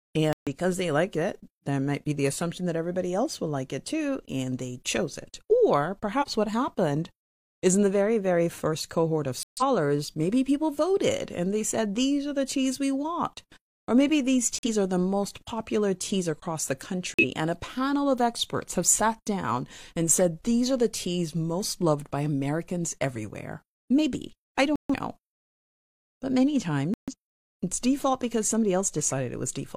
and because they like it, there might be the assumption that everybody else will like it too, and they chose it. Or perhaps what happened is in the very, very first cohort of scholars, maybe people voted and they said, these are the teas we want. Or maybe these teas are the most popular teas across the country, and a panel of experts have sat down and said, these are the teas most loved by Americans everywhere. Maybe. I don't know. But many times, it's default because somebody else decided it was default.